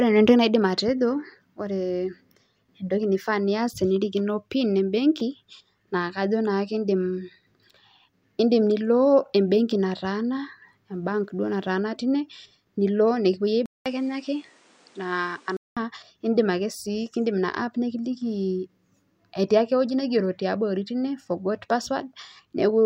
nanu entoki naidim atejo, ore entoki naifaa niyasie tenirikino pin e benki naa kajo naa idim nilo ebenki nataanam e bank duo naatana teine nikipuo aibelekenyaki, enaa idim ake sii ina app nikiliki atiaki ewueji nigero yiabori tine forgot password. neeku